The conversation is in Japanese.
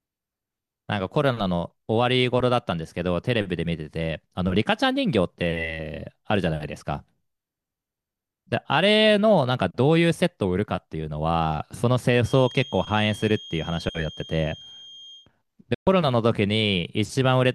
なんかコロナの終わり頃だったんですけど、テレビで見てて、あの、リカちゃん人形ってあるじゃないですか。で、あれのなんかどういうセットを売るかっていうのは、その清掃を結構反映するっていう話をやってて、で、ロナの時に一番売れ